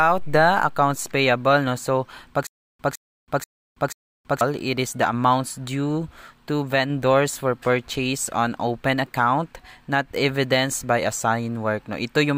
about the accounts payable no so pag it is the amounts due to vendors for purchase on open account not evidenced by assigned work no ito yung